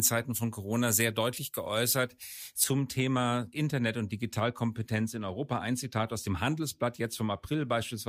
Zeiten von Corona sehr deutlich geäußert zum Thema Internet und Digitalkompetenz in Europa. Ein Zitat aus dem Handelsblatt jetzt vom April beispielsweise.